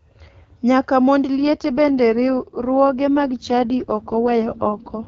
Nyaka mond liete bende riwruoge mag chadi ok oweyo oko